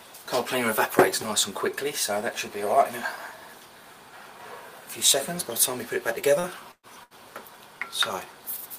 Carb cleaner evaporates nice and quickly, so that should be alright a few seconds by the time we put it back together. So,